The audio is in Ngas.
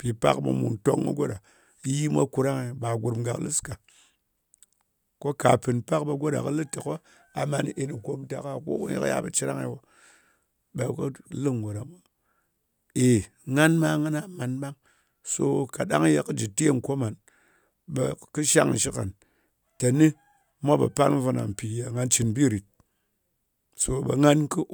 Mpì pak ɓe mu tong kɨ go ɗa yi mwa kurang-e. Bà gùrm gàklɨs ka. Ko kàfin ko go ɗa kɨ lɨtè a man en kɨ komtak-a? Go nyɨ kɨ yal ɓe cɨrang-e wo? Ɓe kɨ lɨ ngò ɗa mwa, tè, ey, ngan ma ngana man ɓang. So kaɗang yè kɨ jɨ te nkom ngan, ɓe kɨ shangshɨk ngan, teni mwa pò palng fana mpì yè nga cɨn bi rɨ̀t. So ɓe ngan kɨ